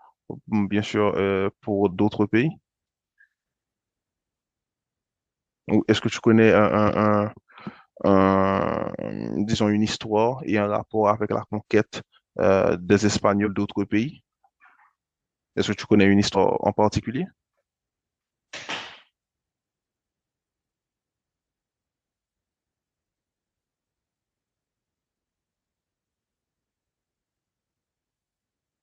m- bien sûr, euh, pour d'autres pays? Ou est-ce que tu connais un, un- un- un- disons, une histoire et un rapport avec la conquête, euh, des Espagnols d'autres pays? Est-ce que tu connais une histoire en particulier?